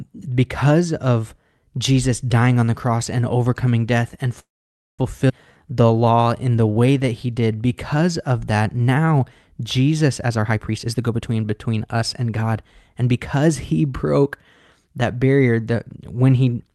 because of Jesus dying on the cross and overcoming death and fulfilling the law in the way that he did because of that now Jesus as our high priest is the go between between us and God and because he broke that barrier that when he